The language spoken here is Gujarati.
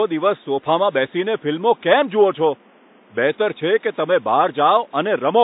દિવસ સોફામાં બેસીને ફિલ્મો કેમ જુઓ છો? બહેતર છે કે તમે બહાર જાઓ અને રમો!